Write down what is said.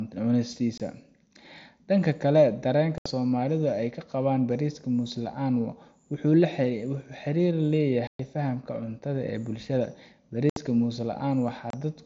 cunistiisa. Dhanka kale, dareenka Soomaalidu ay ka qabaan bariiska muslaan wuxuu xiriir la leeyahay fahamka cuntada ee bulshada. Bariiska muslaan waxaa dadku